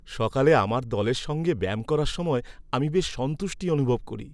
সকালে আমার দলের সঙ্গে ব্যায়াম করার সময় আমি বেশ সন্তুষ্টি অনুভব করি।